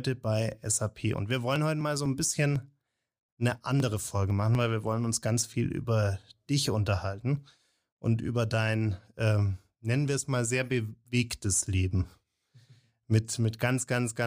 bei SAP und wir wollen heute mal so ein bisschen eine andere Folge machen, weil wir wollen uns ganz viel über dich unterhalten und über dein, ähm, nennen wir es mal, sehr bewegtes Leben. Mit, mit ganz, ganz,